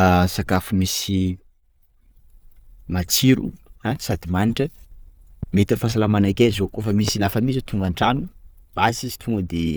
Sakafo misy matsiro, ah! Sady magnitra mahita fahasalamana nakay zay koafa fa misy la famille zo tonga atragno basy izy tonga de